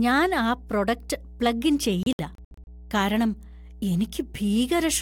ഞാൻ ആ product plug in ചെയ്യില്ല, കാരണം എനിക്ക് ഭീകര